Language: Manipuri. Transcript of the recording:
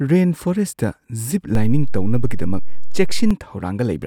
ꯔꯦꯟꯐꯣꯔꯦꯁꯇ ꯖꯤꯞ-ꯂꯥꯏꯅꯤꯡ ꯇꯧꯅꯕꯒꯤꯗꯃꯛ ꯆꯦꯛꯁꯤꯟ -ꯊꯧꯔꯥꯡꯒ ꯂꯩꯕ꯭ꯔꯥ?